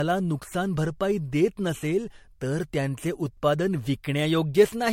नुकसान भरपाई देत नसेल तर त्यांचे उत्पादन विकण्यायोग्यच